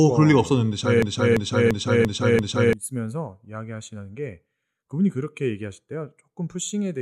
오, 그럴 리가 없었는데 네, 잘했네. 있으면서 이야기하시는 게 그분이 그렇게 얘기하실 때요. 조금 푸싱에